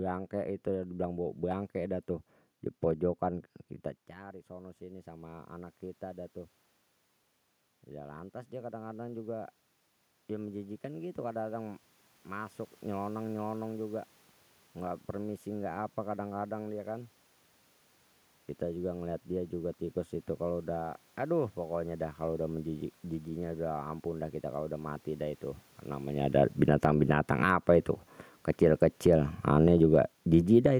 bangke itu dibilang bau bangke dah tuh dipojokkan kita cari sono sini sama anak kita da tuh ya lantas dia kadang kadang juga dia menjijikkan gitu, kadang masuk nyelonong, nyelonong juga nggak permisi nggak apa kadang-kadang dia kan kita juga ngelihat dia juga tikus itu kalau udah aduh pokoknya dah kalau udah menjijik jijiknya udah ampun dah kita kalau udah mati dah itu namanya ada binatang binatang apa itu kecil kecil aneh juga jijik dah